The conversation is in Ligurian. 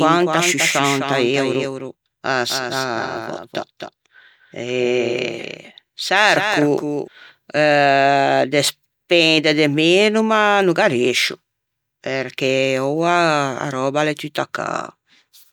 çinquanta sciuscianta euro à s- à bòtta eh çerco de spende de meno ma no gh'arriëscio perché oua a röba a l'é tutta caa.